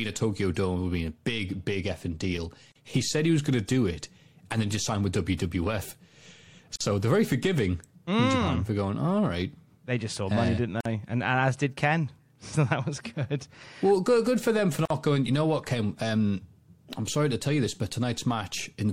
been a Tokyo Dome. It would have been a big, big effing deal. He said he was going to do it and then just sign with WWF. So they're very forgiving mm. in hmm. Japan for going, all right. They just saw money, uh, didn't they? And, and as did Ken. So that was good. Well, good, good for them for not going, you know what, Ken? Um, I'm sorry to tell you this, but tonight's match in the